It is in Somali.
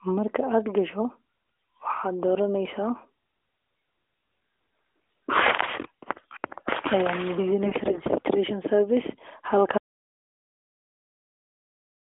Marka aad gasho, waxaad dooranaysaa "Business Registration Service," halkaas